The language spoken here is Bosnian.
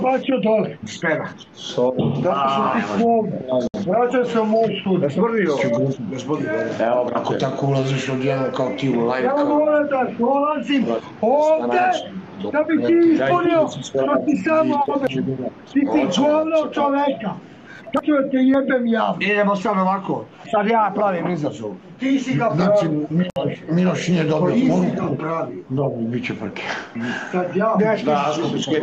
bacio dole. Spera. Da što ti svoje. Vraćam se u moj studij. Da Evo, ako tako ulaziš od jedna kao ti u live. Ja moram da dolazim ovde da bi ti ispunio što ti samo ovde. Ti ti govno čoveka. Kako te jebem ja? Idemo sad ovako. Sad ja pravim izazov. Ti si ga pravi. Znači, Miloš nije dobro. Ti si ga pravi. Dobro, bit će prke. Sad ja... Nešto ću.